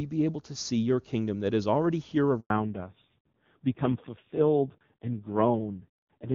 be able to see your kingdom that is already here around us become fulfilled and grown and